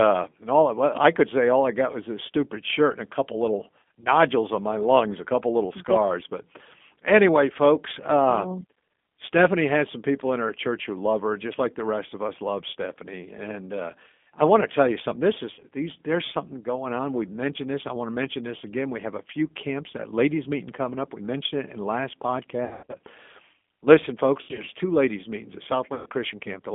uh, and all well, I could say, all I got was this stupid shirt and a couple little nodules on my lungs, a couple little mm-hmm. scars. But anyway, folks, uh, oh. Stephanie has some people in her church who love her, just like the rest of us love Stephanie. And uh, I want to tell you something. This is these. There's something going on. We've mentioned this. I want to mention this again. We have a few camps. That ladies' meeting coming up. We mentioned it in last podcast, but Listen, folks, there's two ladies' meetings at Southland Christian Camp. The